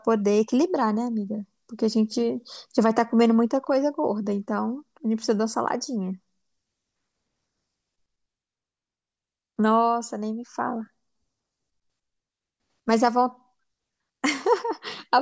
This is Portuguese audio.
poder equilibrar, né, amiga? Porque a gente já vai estar comendo muita coisa gorda, então a gente precisa de uma saladinha. Nossa, nem me fala. Mas a, von- a